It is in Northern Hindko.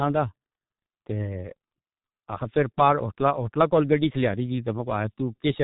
تو پھر پار۔